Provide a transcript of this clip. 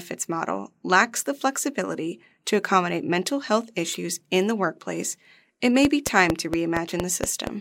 benefits model lacks the flexibility to accommodate mental health issues in the workplace, it may be time to reimagine the system.